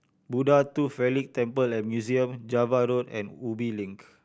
Buddha Tooth Relic Temple and Museum Java Road and Ubi Link